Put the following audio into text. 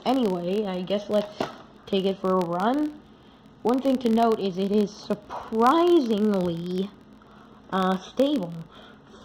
Anyway, I guess let's take it for a run. One thing to note is it is surprisingly uh, stable